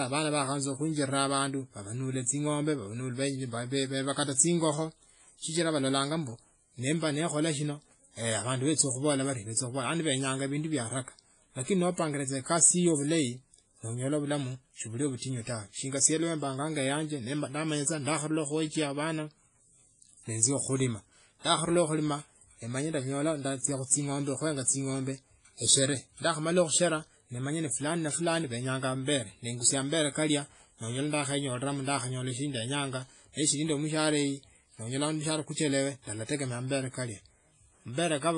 bana bakhachiaka khuinjila bandu babolola ching'ombe because kata ching'okho sichila balula mbu nekhola shina yaani benya bindu bya haraka lakini nopangile ekasi yiyo bulayi nonyola bulamu sibuli butinyu singise mpanga yangu ndamanya saa ninula khuekya bana enzile khulima nakhanula khulima ndamanya ndachia khuching'ombe khuenga ching'ombe eshere ndakhamala khuchere ndemanya nifulani ne fulani benyanga ambele nengusa ambele kalia nonyola nakhanyoramo bula shindu shi ndenyanga neshilinda mshahara ino nonyola mahabharata kuchelewe netegemea ambele kali mbele